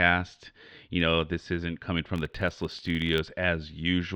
podcast. You know, this isn't coming from the Tesla studios as usual.